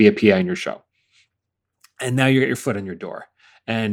be a pa in your show and now you get your foot on your door and